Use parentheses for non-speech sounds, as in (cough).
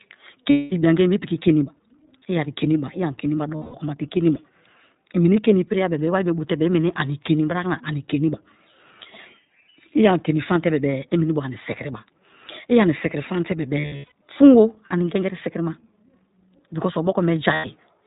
keni ibianga emi be i piki keniba i ani keniba (unintelligible) doko-doko ma te renima, i weni keni i̱ piria bebe i wari bote-e i brana ani keniba (unintelligible) i̱ ani sikiriba i ani sikiri famate bebe-e, fun-o ani ingeri sikirima because obokome jai